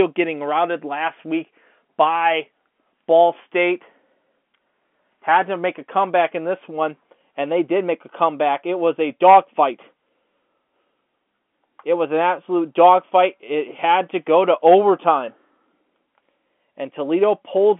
getting routed last week by Ball State. Had to make a comeback in this one, and they did make a comeback. It was a dogfight. It was an absolute dogfight. It had to go to overtime and Toledo pulls